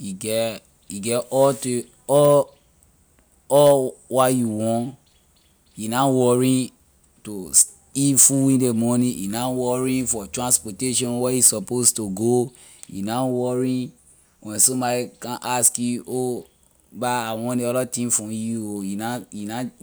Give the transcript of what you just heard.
you get you get all to all what you want you na worrying to eat food in ley morning you na worrying for transportation where you supposed to go you na worrying when somebody come ask you oh bah I want ley other thing from you ho you na you na